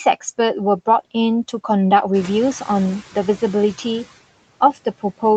experts were brought in to conduct reviews on the feasibility of the proposed